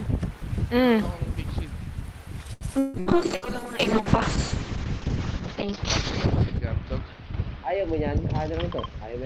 Mm. Meron ako, hindi ko lang nainom pa. Thanks. Nasaan na si Jabdog? Ayaw mo yan? Ano lang to? Ayaw mo